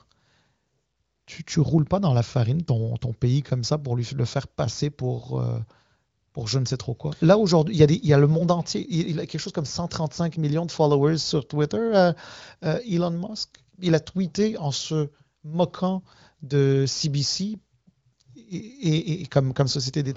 tu, tu roules pas dans la farine ton, ton, pays comme ça pour lui le faire passer pour, euh, pour je ne sais trop quoi. Là, aujourd'hui, il y, a il y a le monde entier. Il, a quelque chose comme 135 millions de followers sur Twitter, euh, euh, Elon Musk. Il a tweeté en se moquant de CBC et, comme, comme Société